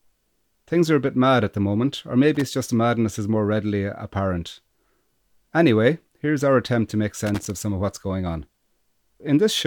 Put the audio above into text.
Things are a bit mad at the moment, or maybe it's just madness is more readily apparent. Anyway, here's our attempt to make sense of some of what's going on. In this